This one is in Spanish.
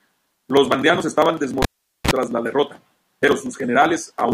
Los vandeanos estaban desmoralizados tras la derrota, pero sus generales aún